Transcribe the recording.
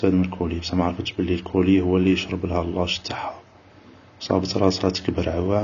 من الكولي ، بصح ماعرفتش بلي الكولي هو اللي يشربلها لاج تاعها و صابت راسها تكبر عوام